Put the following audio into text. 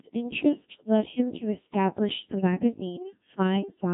interest led him to establish the magazine "Flying